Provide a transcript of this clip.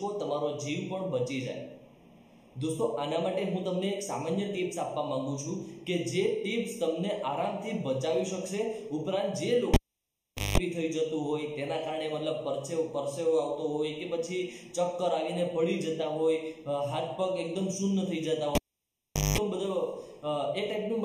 તમારો જીવ પણ બચી જાય દોસ્તો આના માટે હું તમને એક સામાન્ય ટીપ્સ આપવા માંગુ છું કે જે ટીપ્સ તમને આરામથી બચાવી શકશે ઉપરાંત જે લોકોને બીપી થઈ જતું હોય તેના કારણે મતલબ પરસેવો પરસેવો આવતો હોય કે પછી ચક્કર આવીને પડી જતા હોય હાથ પગ એકદમ શૂન્ય થઈ જતા એકદમ બધો એ ટાઈપનું